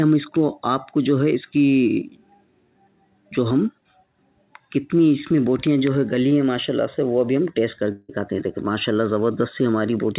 हम इसको आपको जो है इसकी जो हम कितनी इसमें बोटियाँ जो है गली हैं माशाल्लाह से वो अभी हम टेस्ट करके दिखाते हैं देखें माशाल्लाह ज़बरदस्त सी हमारी बोटी